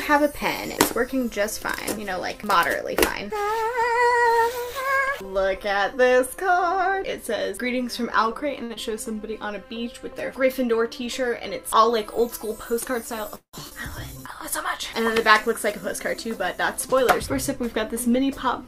have a pen. It's working just fine. You know, like moderately fine. Look at this card. It says, greetings from Owlcrate, and it shows somebody on a beach with their Gryffindor t-shirt, and it's all like old school postcard style. Oh, I love it not so much. And then the back looks like a postcard too, but that's spoilers. First up, we've got this mini pop